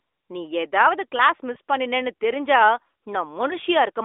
நீ ஏதாவது class miss பண்ணினேன்னு தெரிஞ்சா நான் மனுஷியாக இருக்க